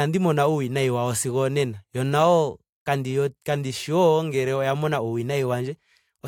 inandi mona uuwinayi wawo sigo onena. yo nayi kandi wete kandi shiwo ngele oya mona uuwinayi wandje.